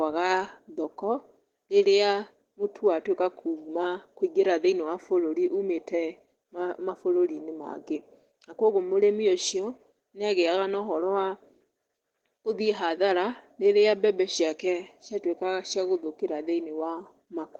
kwaga thoko, rĩrĩa mũtu watuĩka kuma kũingĩra thĩinĩ wa bũrũri, ũmĩte mabũrũri-inĩ mangĩ, na kwoguo mũrĩmi ũcio nĩ agĩyaga na ũhoro wa gũthiĩ hathara, rĩrĩa mbembe ciake ciatuĩkaga cia gũthukĩra thĩinĩ wa